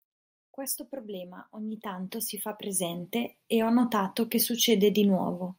Questo problema ogni tanto si fa presente e ho notato che succede di nuovo.